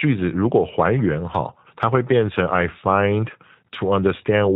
句子如果还原哈，它会变成 I find to understand